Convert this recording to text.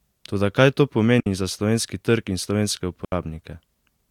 Toda kaj to pomeni za slovenski trg in slovenske uporabnike?